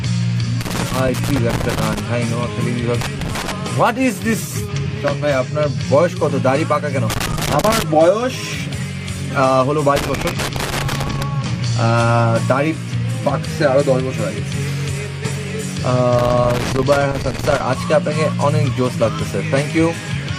ভাই প্লিজ একটা গান ভাই নোয়াখালী বিভাগ হোয়াট ইজ দিস ভাই আপনার বয়স কত দাড়ি পাকা কেন আমার বয়স হলো বাইশ বছর দাড়ি পাকছে আরও দশ বছর আগে জুবায়ের হাসান স্যার আজকে আপনাকে অনেক জোস লাগতেছে থ্যাংক ইউ